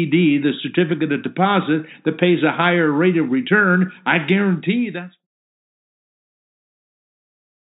the certificate of deposit, that pays a higher rate of return, I guarantee that's what you're going to get.